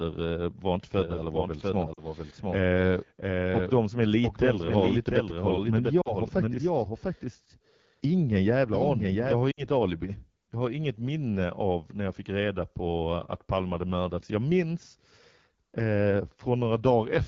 gäster eh, var inte födda eller var väldigt små. Eh, och de som är lite äldre har lite bättre koll. Men jag har faktiskt ingen jävla aning. Jag har inget alibi. Jag har inget minne av när jag fick reda på att Palme hade mördats. Jag minns eh, från några dagar